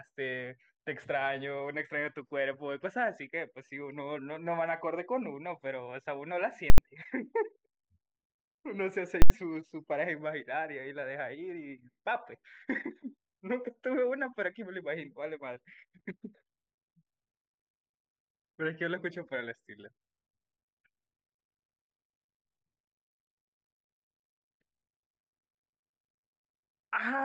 te extraño, un extraño de tu cuerpo, y cosas así que, pues sí, uno no, no van acorde con uno, pero, o sea, uno la siente, uno se hace ahí su, su pareja imaginaria y la deja ir y, pape, nunca tuve una, pero aquí me lo imagino, vale, madre, pero es que yo lo escucho por el estilo. Ajá,